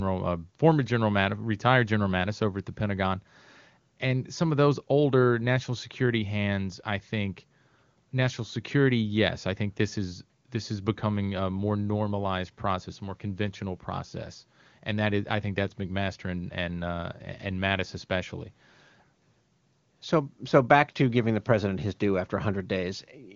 General uh, former General Mattis, retired General Mattis over at the Pentagon, and some of those older national security hands. I think national security, yes, I think this is this is becoming a more normalized process, a more conventional process. And that is, I think that's McMaster and and uh, and Mattis especially. So, so back to giving the president his due after 100 days.